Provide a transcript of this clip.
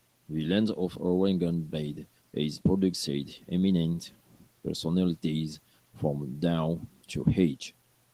The land of Aurangabad has produced eminent personalities from down to ages.